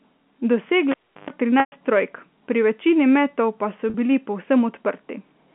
Dosegli trinajst trojk, pri večini metov pa so bili povsem odprti.